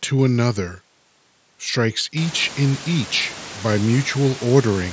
to another, strikes each in each by mutual ordering,